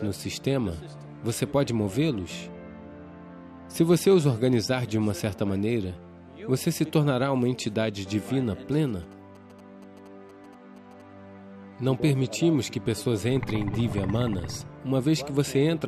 no sistema, você pode movê-los? Se você os organizar de uma certa maneira, você se tornará uma entidade divina plena. Não permitimos que pessoas entrem em Divya Manas. Uma vez que você entra